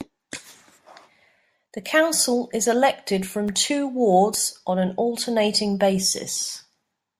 The Council is elected from two wards on an alternating basis.